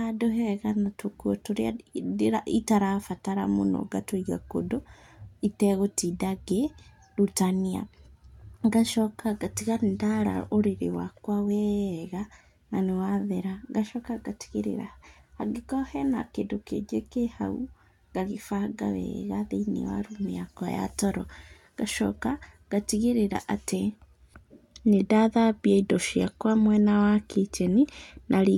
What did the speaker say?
handũ hega na tũkuo tũrĩa itarabatara mũno ngatũiga kũndũ itegũtinda ngĩrutania. Ngacoka ngatiga nĩndara ũrĩrĩ wakwa weega na nĩwathera. Ngacoka ngatigĩrĩra, angĩkorwo hena kĩndũ kĩngĩ kĩ hau, ngagĩbanga wega thĩiniĩ wa room yakwa ya toro. Ngacoka ngatigĩrĩra atĩ nĩndathambia indo ciakwa mwena wa kitchen i na